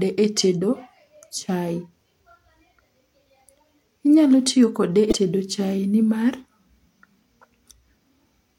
e tedo chae. Inyalo tiyo kode tedo chae nimar,